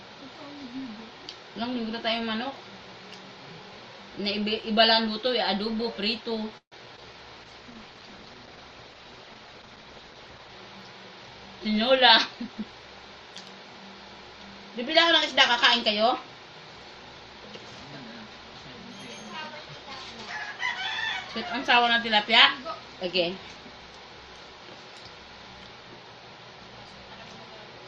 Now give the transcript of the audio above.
Ilang linggo na tayong manok. Na iba, iba lang luto, eh, adobo, prito. Tinola. Bibili ako ng isda, kakain kayo? Sweet ang sawa ng tilapia? Okay.